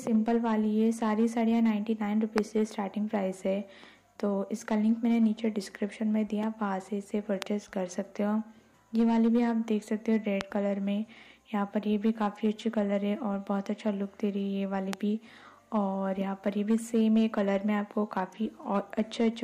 simple वाली है सारी साड़ियाँ नाइन्टी नाइन रुपीज़ से स्टार्टिंग प्राइस है तो इसका लिंक मैंने नीचे डिस्क्रिप्शन में दिया आप वहाँ से इसे परचेज़ कर सकते हो ये वाली भी आप देख सकते हो रेड कलर में यहाँ पर ये भी काफ़ी अच्छी कलर है और बहुत अच्छा लुक दे रही है ये वाली भी और यहाँ पर ये भी सेम है कलर में आपको काफ़ी और अच्छे अच्छे